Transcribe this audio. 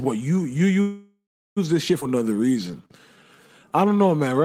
what you you use this shit nother reason. I don't know, man.